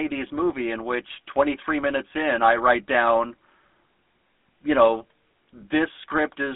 movie in which 23 minutes in, I write down, you know, this script is